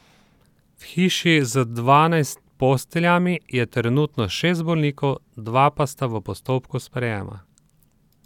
V hiši z dvanajst posteljami je trenutno šest bolnikov, dva pa sta v postopku sprejema.